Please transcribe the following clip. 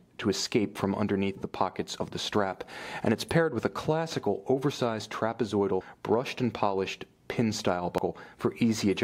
to escape from underneath the pockets of the strap, and it's paired with a classical oversized trapezoidal, brushed and polished pin style buckle for easy